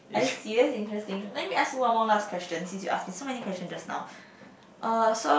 are you serious interesting let me ask you one more last question since you ask me so many question just now uh so